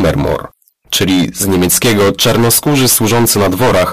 kamermor, czyli z niemieckiego czarnoskórzy służący na dworach,